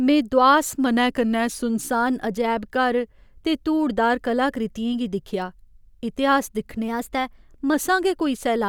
में दुआस मनै कन्नै सुनसान अजैबघर ते धूड़दार कलाकृतियें गी दिक्खेआ। इतिहास दिक्खने आस्तै मसां गै कोई